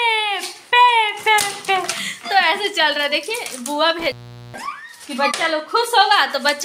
तो ऐसे चल रहा है देखिए बुआ कि बच्चा लोग खुश होगा तो बच्चा